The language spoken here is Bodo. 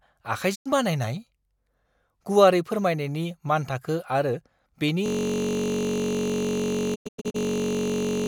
आखाइजों बानायनाय? गुवारै फोरमायनायनि मानथाखो आरो बेनि